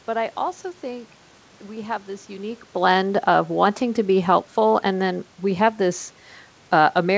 but I also think we have this unique blend of wanting to be helpful, and then we have this uh, American